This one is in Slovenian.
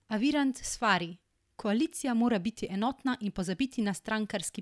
A Virant svari: "Koalicija mora biti enotna in pozabiti na strankarski